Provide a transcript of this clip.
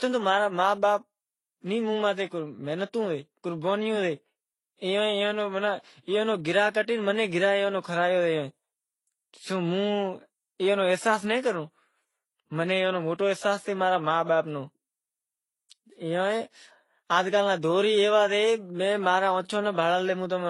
ما با نی محنت سے۔ ایئاں نیں قربانیاں سیں۔ ہازکل نا دور ایوا سے ماں ری آنکھیاں ناں بھانڑل تمیں